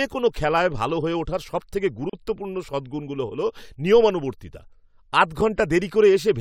কোনও খেলায় ভালো হয়ে ওঠার সবথেকে গুরুত্বপূর্ণ সদগুণ হলো নিয়মানুবর্তিতা। আধঘন্টা দেরি করে এসে